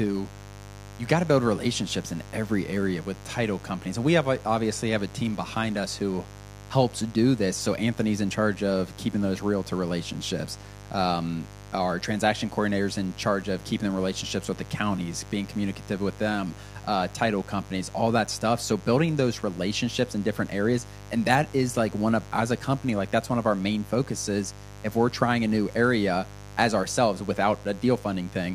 to you got to build relationships in every area with title companies. And we have obviously have a team behind us who helps do this. So Anthony's in charge of keeping those realtor relationships. Um, our transaction coordinators in charge of keeping the relationships with the counties, being communicative with them, uh, title companies, all that stuff. So building those relationships in different areas, and that is like one of as a company, like that's one of our main focuses. If we're trying a new area, as ourselves without a deal funding thing